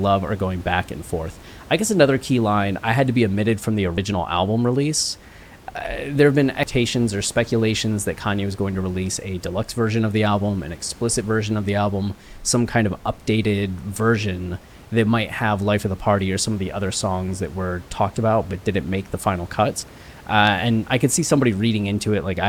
love are going back and forth. I guess another key line I had to be omitted from the original album release there have been expectations or speculations that Kanye was going to release a deluxe version of the album, an explicit version of the album, some kind of updated version that might have Life of the Party or some of the other songs that were talked about but didn't make the final cuts. Uh, and I could see somebody reading into it like I